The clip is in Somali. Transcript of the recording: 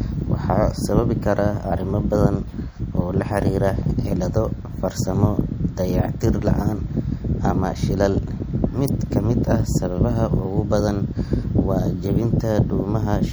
waxa sababi kara arrimo badan oo la xiriira cilado farsamo, dayactir la’aan ama shilal. Mid ka mid ah sababaha ugu badan waa jebinta dhuumaha